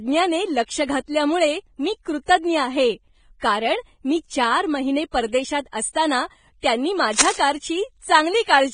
तज्ज्ञाने लक्ष घातल्यामुळे मी कृतज्ञ आहे, कारण मी चार महिने परदेशात असताना त्यांनी माझ्या कारची चांगली काळजी